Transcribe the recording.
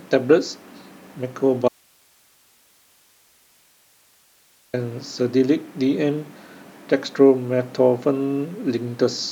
Tablets Mecobalamin and Sedilix D M Dextromethorphan Linctus